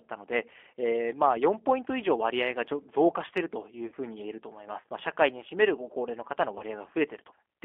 ったので、えー、まあ4ポイント以上割合が増加しているというふうに言えると思います。まあ、社会に占めるご高齢の方の割合が増えているとって